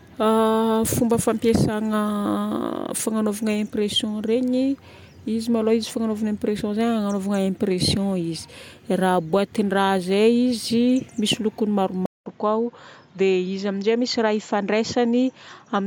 Fomba fampiasagna fagnanovagna impression regny: izy maloha izy fagnanovagna impression zegny agnanovagna impression izy. Raha- boatin-draha zay izy, misy lokony maromaro koa ao. Dia izy amin'izay misy raha ifandraisany amin'ny